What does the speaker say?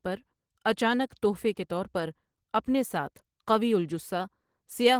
پر اچانک تحفے کے طور پر اپنے ساتھ قوی الجثہ سیاہ